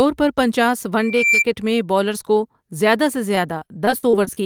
طور پر پنچاس ون ڈے کرکٹ میں بولرز کو زیادہ سے زیادہ دس اوورز کی